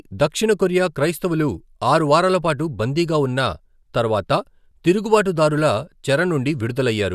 దక్షిణ కొరియా క్రైస్తవులు ఆరు వారాల పాటు బందీగా ఉన్న తర్వాత తిరుగుబాటుదారుల చెర నుండి విడుదలయ్యారు.